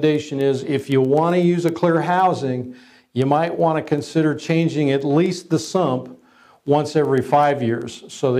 recommendation is if you want to use a clear housing, you might want to consider changing at least the sump once every five years so that